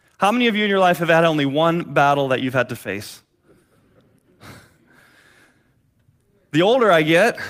How many of you in your life have had only one battle that you've had to face? the older I get,